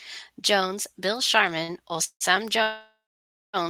Jones, Bill Sharman o Sam Jones,